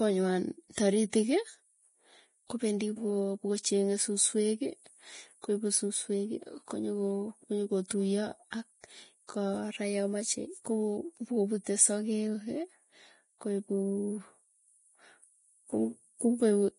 konywan taritiki, kopendii po pukochenge suswek, koipu susweki konyoko konyokotuiyo ak. Kora yamachei kopokoputei sakeki koipu kupu kupukoipu